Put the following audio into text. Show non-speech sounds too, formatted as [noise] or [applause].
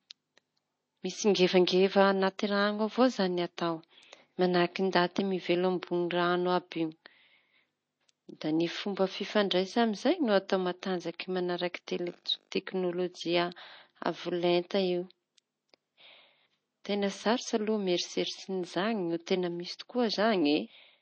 mitsingevangeva anaty rano avao izañy no atao manahaky ndaty mivelo ambony rano àby io da ny fomba fifandraisa amizay no atao matanjaky manaraky tek- teknolzia avo lenta io [noise] teña sarotsy aloha mieritseritsy niizañy no teña misy tokoa izañy.